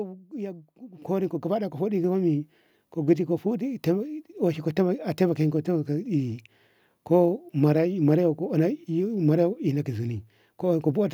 kurin ko gabadaya ka huda ko giti oshiko a tamaketino ko marai a ino ga zoni ko buti